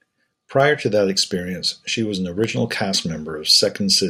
Prior to that experience, she was an original cast member of Second City